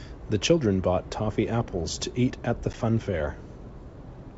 The children bought toffee apples to eat at the funfair